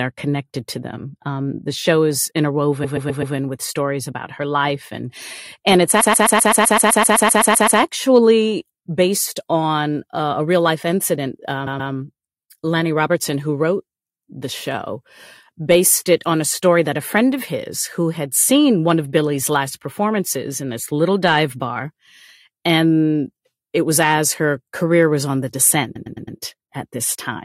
are connected to them. Um, the show is interwoven with stories about her life, and and it's actually based on uh, a real life incident. Um, Lanie Robertson, who wrote the show, based it on a story that a friend of his who had seen one of Billie's last performances in this little dive bar, and it was as her career was on the descent at this time.